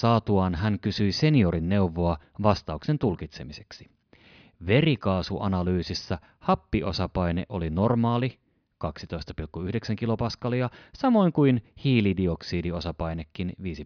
saatuaan hän kysyi seniorin neuvoa vastauksen tulkitsemiseksi. Verikaasuanalyysissä happiosapaine oli normaali, 12,9 kilopaskalia, samoin kuin hiilidioksidiosapainekin